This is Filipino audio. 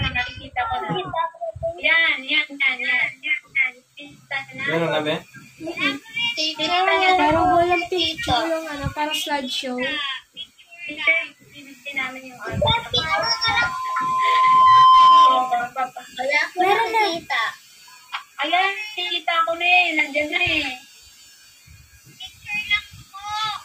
na, nakikita ko na. Yan, yan, yan, yan, yan, yan. Eh. Pinta na. Yan ang nabi? Teacher. Parang walang picture yung ano, parang slideshow. Teacher, namin yung ano. Wala nakikita. Ayan, nakikita ko na eh. Nandiyan na eh. Picture lang po.